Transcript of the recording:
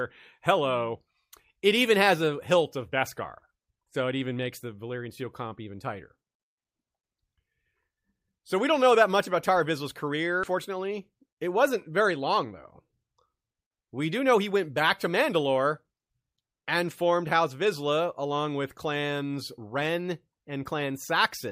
Hello. It even has a hilt of Beskar, so it even makes the Valyrian steel comp even tighter. So we don't know that much about Tarre Vizsla's career unfortunately. It wasn't very long, though. We do know he went back to Mandalore and formed House Vizsla along with clans Wren and Clan Saxon,